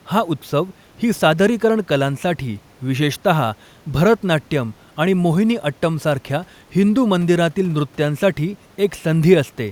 हा उत्सव ही सादरीकरण कलांसाठी, विशेषतः भरतनाट्यम आणि मोहिनीअट्टमसारख्या हिंदू मंदिरांतील नृत्यांसाठी एक संधी असते.